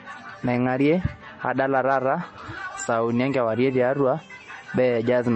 nangirae aadala taata saa uni enkewarie tiatua baa e jaz